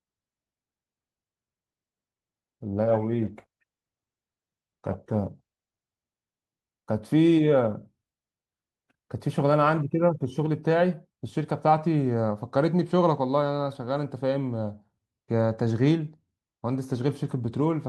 الله يعني يقويك كانت كانت في كانت في شغلانه عندي كده في الشغل بتاعي في الشركه بتاعتي آه، فكرتني بشغلك والله انا شغال انت فاهم آه، كتشغيل مهندس تشغيل في شركه بترول